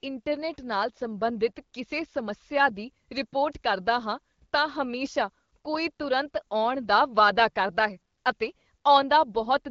internet ਨਾਲ ਸੰਬੰਧਿਤ ਕਿਸੇ ਸਮੱਸਿਆ ਦੀ ਰਿਪੋਰਟ ਕਰਦਾ ਹਾਂ ਤਾਂ ਹਮੇਸ਼ਾ ਕੋਈ ਤੁਰੰਤ ਆਉਣ ਦਾ ਵਾਅਦਾ ਕਰਦਾ ਹੈ ਅਤੇ ਆਉਂਦਾ ਬਹੁਤ